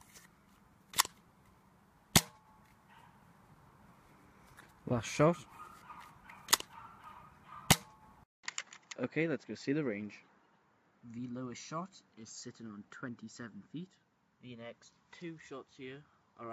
Last shot. Okay, let's go see the range. The lowest shot is sitting on 27 feet. The next two shots here are